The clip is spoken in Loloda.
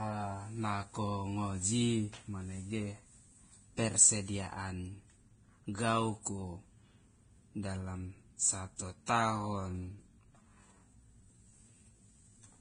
nako ngoji manege persediaan gauku dalam satu tahun